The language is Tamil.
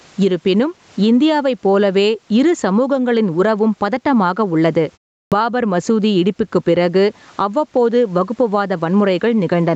இருப்பினும், இந்தியாவைப் போலவே, இரு சமூகங்களின் உறவும் பதட்டமாக உள்ளது, பாபர் மசூதி இடிப்புக்குப் பிறகு அவ்வப்போது வகுப்புவாத வன்முறைகள் நிகழ்ந்தன.